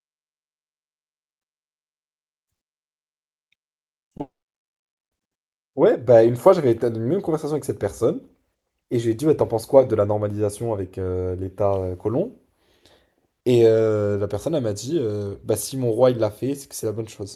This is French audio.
Ouais, Ouais, bah une fois j'avais été- une même conversation avec cette personne et je lui ai dit ouais, t'en penses quoi de la normalisation avec euh, l'État euh, colon? Et euh, la personne elle m'a dit euh, bah si mon roi il l'a fait c'est que c'est la bonne chose.